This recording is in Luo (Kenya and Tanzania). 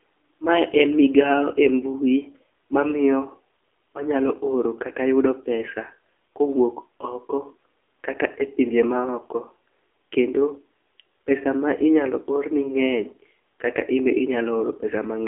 Mae en migawo e mbui mamiyo manyalo oro kata yudo pesa kowuok oko kata e pinje maoko kendo pesa ma inyalo orni ng'eny kata inbe inyalo oro pesa